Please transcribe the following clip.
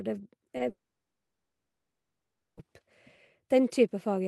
det b e opp den type fag